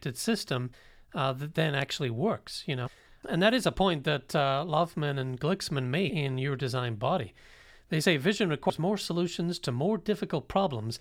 system uh, that then actually works, you know. And that is a point that uh, and Glicksman make in Your Designed Body they say vision requires more solutions to more difficult problems